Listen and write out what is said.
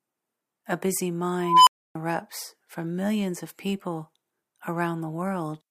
a busy mind interrupts for millions of people around the world